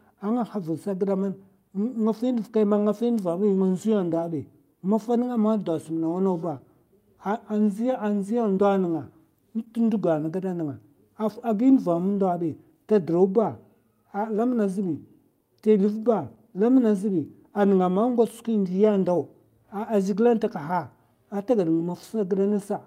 anga havnga, maffa nenga'a man n'ndo a huwa a huwa ba andziya a ndo a nenga'a n'te ndo ga ana gaɓa nenga agi nduva a ma ndo èi ta drau ba lamna azèi ta luv ba lamna azèay a nega man n'gots skwi ndiya a ndau a zhiglie atakaha atagaɓ maf sa,